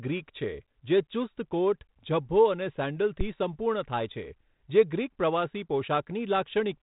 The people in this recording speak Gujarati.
ગ્રીક છે, જે ચુસ્ત કોટ, ઝભ્ભો, અને સેન્ડલથી સંપૂર્ણ થાય છે, જે ગ્રીક પ્રવાસી પોશાકની લાક્ષણિકતા